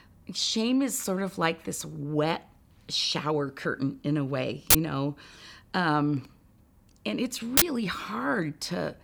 shame is sort of like this wet shower curtain in a way, you know. Um, and it's really hard to